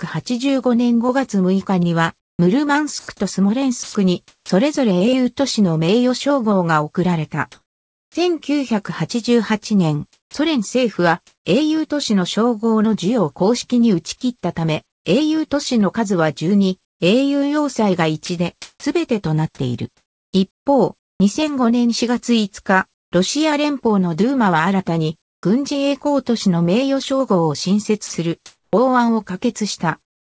1985年5月6日には、ムルマンスクとスモレンスクに、それぞれ英雄都市の名誉称号が贈られた。1988年、ソ連政府は英雄都市の称号の授与を公式に打ち切ったため、英雄都市の数は12、英雄要塞が1で、すべてとなっている。一方、2005年4月5日、ロシア連邦のドゥーマは新たに、軍事栄光都市の名誉称号を新設する法案を可決した。